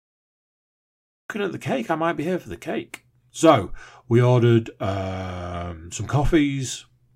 looking at the cake, I might be here for the cake. So we ordered um, some coffees,